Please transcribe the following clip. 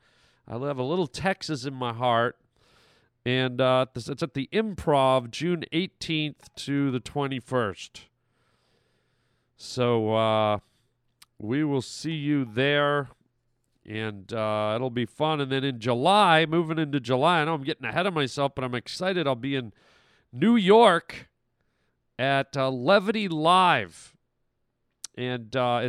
I have a little Texas in my heart. And uh, it's at the Improv June 18th to the 21st. So uh, we will see you there. And uh, it'll be fun. And then in July, moving into July, I know I'm getting ahead of myself, but I'm excited. I'll be in New York at uh, Levity Live. And uh,